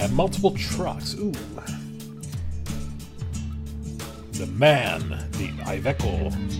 have multiple trucks. Ooh the man, the Iveco,